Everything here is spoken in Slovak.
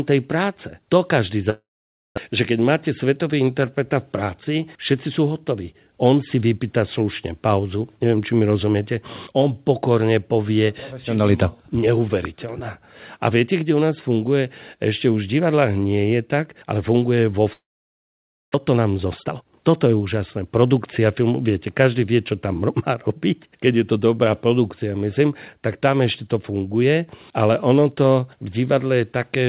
tej práce. To každý Že keď máte svetový interpreta v práci, všetci sú hotoví on si vypýta slušne pauzu, neviem, či mi rozumiete. On pokorne povie... Profesionalita. Neuveriteľná. A viete, kde u nás funguje? Ešte už v divadlách nie je tak, ale funguje vo Toto nám zostalo toto je úžasné. Produkcia filmu, viete, každý vie, čo tam má robiť, keď je to dobrá produkcia, myslím, tak tam ešte to funguje, ale ono to v divadle je také,